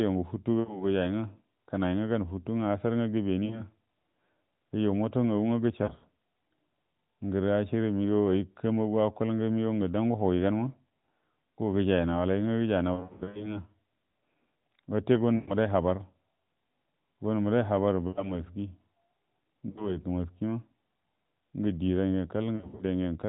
yungə futu ga gəjay ngəwə kənay ngwə gan futu ngwə asar ngwə ngoenie gujugu moto ngagu ngəwə gəcəar ngərə acierə məgəaw ay kama’a gu akuəl ga məgəw ngə dan go hugui gan na gu gəjay naw alay ngwə gəjay naw rə madəgay, watə gunnaw madəgai habar gundaw madə habar maski kəmaski, ngə diega gyəu kal fudega gyen kal